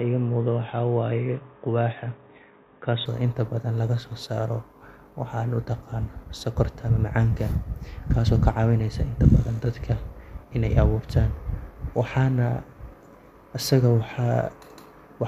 iiga muuqdaa waxaa waay quwaaxa. Kaas oo inta badan laga soo saaro waxaan u taqaan sonkorta ama macaanka. Kaas oo ka caawinaysa inta badan dadka inay abuurtaan. Waxaana asiga waxaa